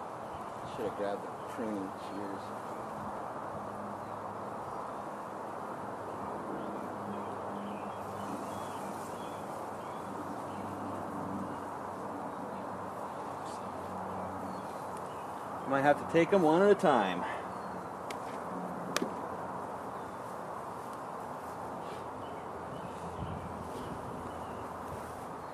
Should have grabbed the pruning shears. might have to take them one at a time.